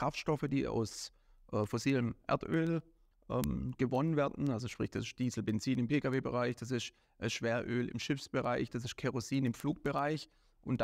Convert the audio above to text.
Kraftstoffe, die aus äh, fossilem Erdöl ähm, gewonnen werden, also sprich, das ist Diesel, Benzin im Pkw-Bereich, das ist äh, Schweröl im Schiffsbereich, das ist Kerosin im Flugbereich, und